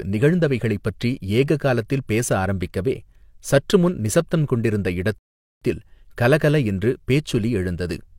நிகழ்ந்தவைகளைப் பற்றி ஏக காலத்தில் பேச ஆரம்பிக்கவே சற்றுமுன் நிசப்தம் கொண்டிருந்த இடத்தில் கல கல என்று பேச்சொலி எழுந்தது.